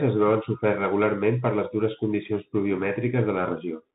es veuen soferts segurament per les dures condicions pluviomètriques de la regió.